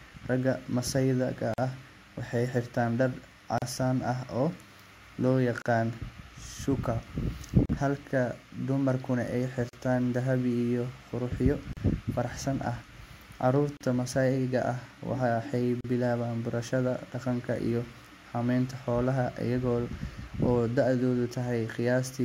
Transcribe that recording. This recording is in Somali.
Ragga Masaai-ga ah waxay xirtaan dhar casaan ah oo loo yaqaan shÃºkÃ, halka dumarkuna ay xiraan dahab iyo qurxiyo farshaxan ah. Carruurta Masaai-ga ah waxay bilaabaan barashada dhaqanka iyo xanaaneynta xoolaha iyaga oo da’doodu tahay qiyaastii